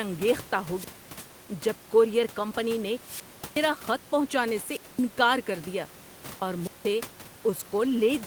برانگیختہ ہو جب courier company نے خط پہنچانے انکار کر دیا اور اس کو لے